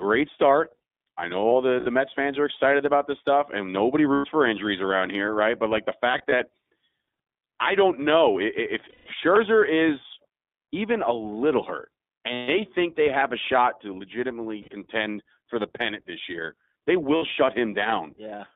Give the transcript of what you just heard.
great start. I know all the the Mets fans are excited about this stuff, and nobody roots for injuries around here, right? But like the fact that I don't know if Scherzer is even a little hurt, and they think they have a shot to legitimately contend for the pennant this year, they will shut him down. Yeah,